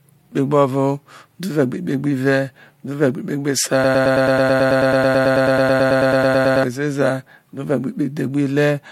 kpegboro udhure gbe ikpegbire udhuregbe ikpegbesa zeze udhuregbe udhogbile